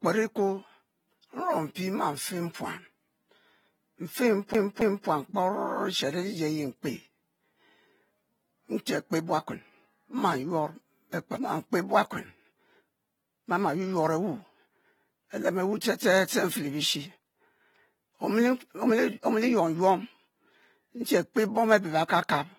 okpero-ekuo, nruon mpi mmafe mpuan kpon nishero liidi anyi mkpe, oche kpe buakue mman yuour mkpe buakue be ma yuyuour ewu, belem ewu ste'ste'ste befe le bishi omi omili yuom yuom, nche kpe bom abe be-kakap,